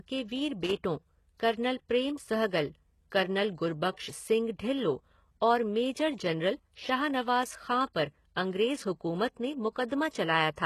के वीर बेटों कर्नल प्रेम सहगल, कर्नल गुरबख्श सिंह ढिल्लो और मेजर जनरल शाहनवाज़ खां पर अंग्रेज हुकूमत ने मुकदमा चलाया